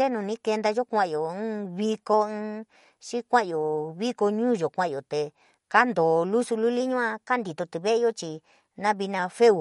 ntenu ni kentayo kua’ayo inn viko, ínn xii kua’ayo viko ñuuyo kuayo te, kanto lusu luli yua kantitotí ve’eyo chii naa vina feu